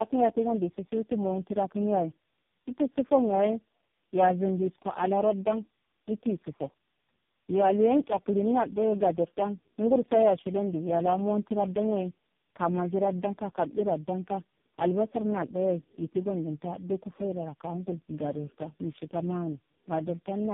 yahi yatudunnsu situmonti ra kunyaye itusutun yaye yazusto alaro dan iti isufo yayeluwen cha plinnaboye gadortan ungusayaye shilon di yalan montiru dan yaye ka maji ran dan ka kan bira dan ka albasar nal boyaye ifungo numdoyahe chuku feicraka audul gadorota mushigamun gadurtanna